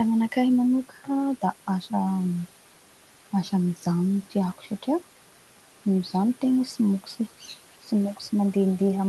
gnanakahy manoka da asa mijano tiako satria manao asa mijano tegna tsy mokotsy mandendeha